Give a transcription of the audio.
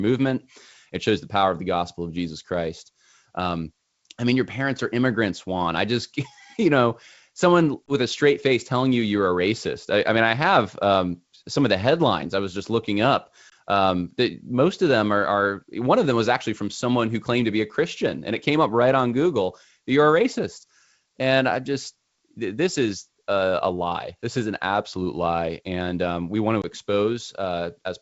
movement it shows the power of the gospel of jesus christ um, i mean your parents are immigrants juan i just you know someone with a straight face telling you you're a racist i, I mean i have um, some of the headlines i was just looking up um, that most of them are, are, one of them was actually from someone who claimed to be a Christian and it came up right on Google, you're a racist. And I just, th- this is a, a, lie. This is an absolute lie. And um, we want to expose, uh, as